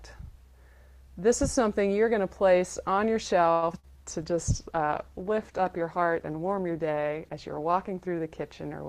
This is something you're going to place on your shelf to just uh, lift up your heart and warm your day as you're walking through the kitchen or